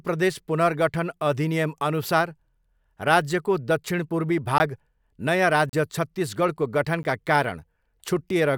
प्रदेश पुनर्गठन अधिनियमअनुसार, राज्यको दक्षिणपूर्वी भाग नयाँ राज्य छत्तिसगढको गठनका कारण छुट्टिएर